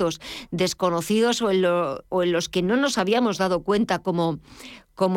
desconocidos o en, o en los que no nos habíamos dado cuenta como,